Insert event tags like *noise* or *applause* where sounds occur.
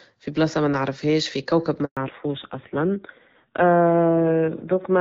في بلاصة ما نعرفهاش في كوكب ما نعرفوش اصلا *hesitation* دوكما